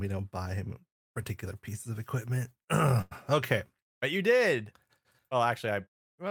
we don't buy him particular pieces of equipment. okay. But you did. Well, actually, I.